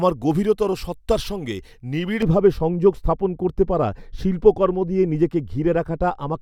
আমার গভীরতর সত্ত্বার সঙ্গে নিবিড় ভাবে সংযোগ স্থাপন করতে পারা শিল্পকর্ম দিয়ে নিজেকে ঘিরে রাখাটা আমাকে